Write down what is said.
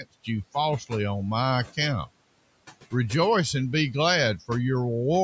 you falsely on my account. Rejoice and be glad, for your reward